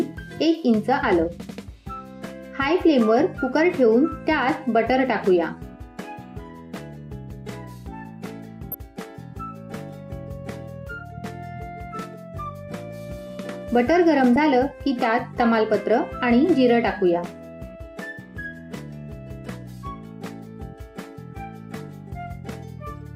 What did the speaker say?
एक इंच आलं हाय फ्लेमवर कुकर ठेवून त्यात बटर टाकूया बटर गरम झालं की त्यात तमालपत्र आणि जिरं टाकूया